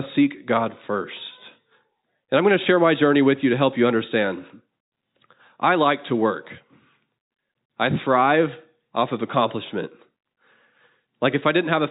seek God first. And I'm going to share my journey with you to help you understand. I like to work. I thrive off of accomplishment. Like if I didn't have a